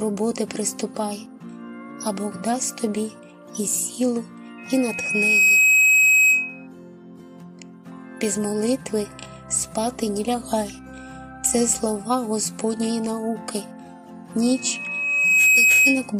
роботи приступай, а Бог дасть тобі і сілу, і натхнення без молитви спати не лягай. Це слова Господньої науки. Ніч, спочинок